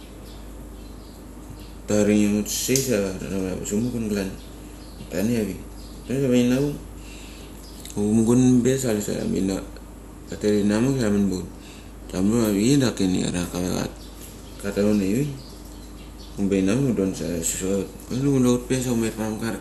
taringim hut sechei sa tavar naut ia kulehut klan, ranivi, kule sa humat inavuk. Humungun be sa kule sa tamat inavok, tatet inamak sa taman bra hut. Kule hutmo avichei daki karak kava kataman avichei. Ngebai inamek da ngadon savat, kule da humein param karki